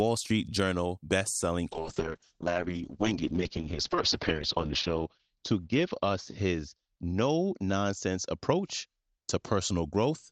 Wall Street Journal best-selling author Larry Winget making his first appearance on the show to give us his no nonsense approach to personal growth